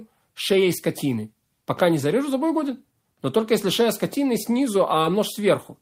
шеей скотины, пока не зарежут, забой угоден. Но только если шея скотины снизу, а нож сверху